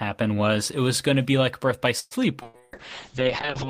happen was it was going to be like Birth by Sleep, where they have